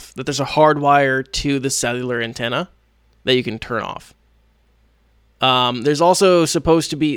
that there's a hard wire to the cellular antenna that you can turn off. Um, there's also supposed to be